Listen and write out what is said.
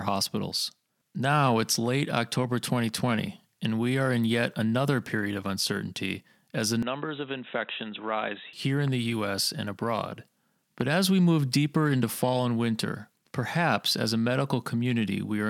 hospitals. Now it's late October 2020, and we are in yet another period of uncertainty as the numbers of infections rise here in the US and abroad. But as we move deeper into fall and winter, perhaps as a medical community, we are